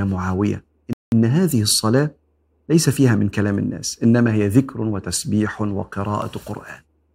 معاويه ان هذه الصلاه ليس فيها من كلام الناس انما هي ذكر وتسبيح وقراءه قران